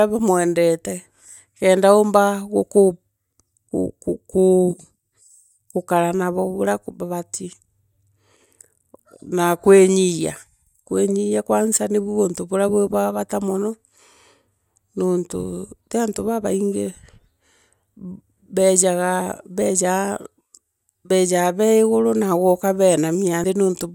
bumwendete kenda uumba guku gu gukara nabo bura kubati, na kwinyia kwinyiyia kwanza ni kuo kuri unto bwa nono nonto ti antu babaingi beejaga bejaa bee iguru nagwe ukabenamia nthii nontu